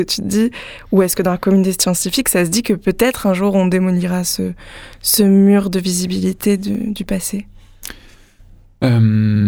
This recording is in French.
tu dis, ou est-ce que dans la communauté scientifique, ça se dit que peut-être un jour on démolira ce, ce mur de visibilité du, passé euh,